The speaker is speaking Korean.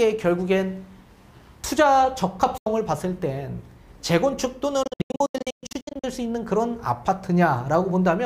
결국엔 투자 적합성을 봤을 땐 재건축 또는 리모델링이 추진될 수 있는 그런 아파트냐라고 본다면